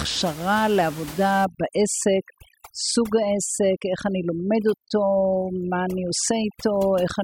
לעבודה בעסק, סוג העסק, איך אני לומד אותו, מה אני עושה איתו, איך